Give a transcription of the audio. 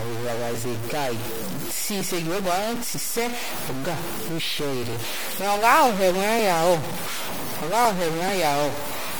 zetii omhen egio-yan tii seee uwe shie re, ogha-ye ohele uwe khian yan lor